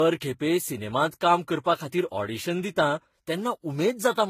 दर खेपे सिनेमांत काम करपाखातीर ऑडिशन दितां तेन्ना उमेद जाता